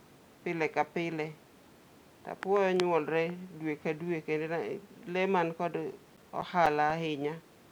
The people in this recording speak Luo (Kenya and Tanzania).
pile ka pile. Apuoyo nyuolre dwe ka dwe kendo ,le man kod ohala ahinya